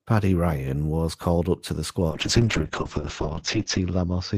Paddy Ryan was called up to the squad as injury cover for Titi Lamositele.